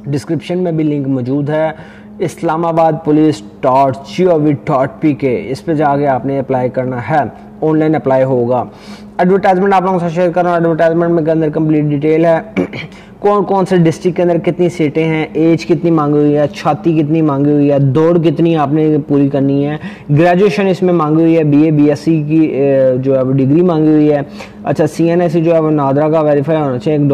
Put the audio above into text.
description में भी link मौजूद है Islamabad police dot G O V dot P K इस पर जाके आपने अप्लाई करना है ऑनलाइन अप्लाई होगा एडवर्टाइजमेंट आप लोगों से शेयर कर रहा हूँ एडवर्टाइजमेंट में के अंदर कंप्लीट डिटेल है कौन कौन से डिस्ट्रिक्ट के अंदर कितनी सीटें हैं एज कितनी मांगी हुई है छाती कितनी मांगी हुई है दौड़ कितनी आपने पूरी करनी है ग्रेजुएशन इसमें मांगी हुई है बीए बीएससी की जो है डिग्री मांगी हुई है अच्छा सी एन एस जो है वो नादरा का वेरीफाई होना चाहिए एक